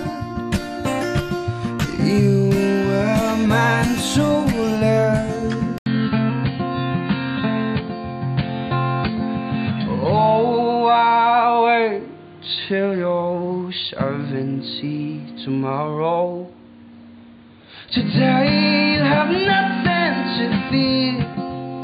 You were mine to learn. Oh, I wait till your see tomorrow Today you have nothing